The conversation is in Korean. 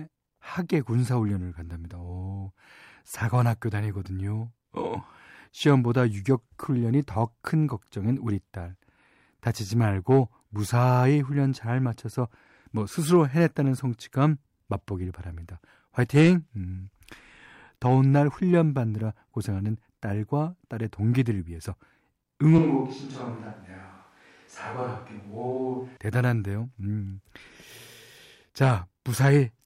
학예 군사훈련을 간답니다. 오, 사관학교 다니거든요. 어, 시험보다 유격훈련이 더 큰 걱정인 우리 딸. 다치지 말고 무사히 훈련 잘 마쳐서 뭐 스스로 해냈다는 성취감 맛보길 바랍니다. 화이팅! 음. 더운 날 훈련 받느라 고생하는 딸과 딸의 동기들을 위해서 응원곡 신청합니다. 야, 사관학교. 오, 대단한데요. 음. 자, 무사히